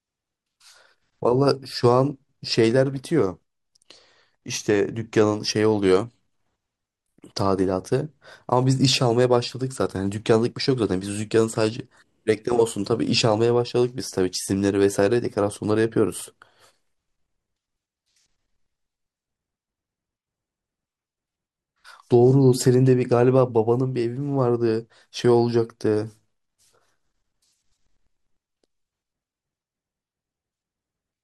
Valla şu an şeyler bitiyor. İşte dükkanın şey oluyor tadilatı. Ama biz iş almaya başladık zaten. Yani dükkanlık bir şey yok zaten. Biz dükkanın sadece reklam olsun tabii iş almaya başladık biz tabii çizimleri vesaire dekorasyonları yapıyoruz. Doğru senin de bir galiba babanın bir evi mi vardı? Şey olacaktı.